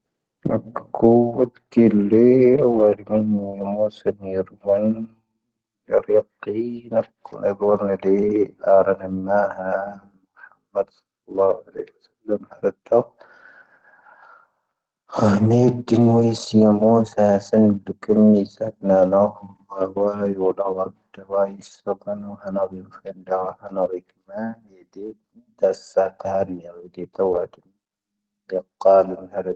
ʻⵇⵓⴽⴽⵓⴽⵉⵍ ⵍⴻ ʻⴰⵡⴰⵔⵉ ⵎⵏ ⵎⵡoⵙ ⵏⵉⵔⵡⴰⵏ ʻⵢⴰⴼⵉⵇʰⵉ ⵏⴰⴽ ⴽoⵏⴻⴳoⵔⵏ ʻⴷⴻⵉ ʻⴰⵔⴰⵏⴰ ⵎⴰⵀⴰ ʻⴱⵀⴰⵡⴰⴷ ʻⵔⵉⵙⵙⴰⵍⵉⵎ ʻⵀⴰⵔⴻⵜⴰ ʻⴰⵀⵎⴻ ⴷ'ⵏⵡⵉⵙⵉ ⵎⵡoⵙ ⴰⵙⴰⵏⴷ ⴷⵓ ⴽⵉⵎⵎⵉⵙⴰⴽ ⵏⴰⵏⴰ ʻⴰⵡⴰⵔⵉ ⵡoⴷ ʻⴰⵡⴰⴷ ʻⴰⵡⴰⵉⵙⵡⴰⴱⴰⵏ ʻoⵀⴰⵏⴰⴱ ʻⵉⴼⴻⵏⴷⴰⵀ ʻⵀⴰⵏⴰⴱ ʻⵉⴽⵎⴰ ʻⴻ ⴷⴻ ⵜⴰⵙⵙⴰⵜ ʻⴰⵀⴰⵔ ⵏⵉⵍⴷⴻ ʻⵜⴰⵡⴰⴷ ʻⵢⴰⴽʰāⵍ ʻⵎⵀⴰⵔⴻⵜⵉ ʻⵢⴰⴱⴰⵏ ʻⴰⵇⵎ ʻⴰⵇⵎ ʻⴰⵇⵎ ʻⴰⵇⵎ ʻⴰⵇʰⵉ ʻⴰⵇⵎ ʻⴰⵇⵎ. ʻⴰⴷⵎ ʻⵉⴷⴰⵍ ⵇⵉ ⵎⴰ ʻⴰⴷⵡⴰⴱ ʻⵉⵎⴱⵉⴷ ⴷⵓ ʻⵜⵎ ʻⴰⵏⴰⵎ ʻⵜⴰⵀⴰⵏ ʻⵔⵉⵙⵙⴰⴽ ⵏⴰⵏⴰ ʻⴰⵡⴰⵀ ʻⴰⵏⴰⵔⵉⴽ ʻⵓⵇⴼ ʻⴰⵡⴰⴷ ʻⴰⴽⵔ ʻⴰⴷⵡⴰⴽ ʻⵉⵜⴰⵡ ʻⴰⴷⵡⵓⵏ